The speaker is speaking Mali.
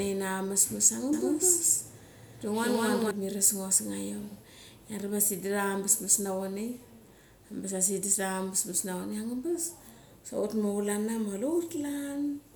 inanga messmess angabas. Da ngo da ngua daram irasngo sa ngaiom ia i asik indat anga mess mess nachonei, ura asik indat anga mess mess na chonei, saut mo klana ma kule ut klan,